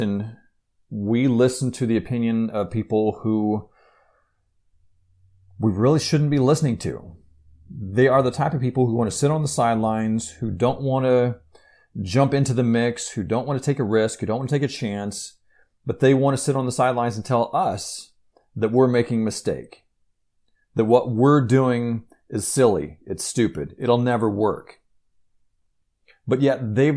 often we listen to the opinion of people who we really shouldn't be listening to they are the type of people who want to sit on the sidelines, who don't want to jump into the mix, who don't want to take a risk, who don't want to take a chance, but they want to sit on the sidelines and tell us that we're making a mistake, that what we're doing is silly, it's stupid, it'll never work. But yet they've